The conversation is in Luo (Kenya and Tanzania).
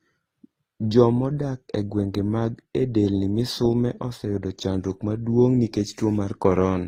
Jo modak e gwenge mag e delni misume oseyudo chandruok maduong' nikech tuo mar Korona.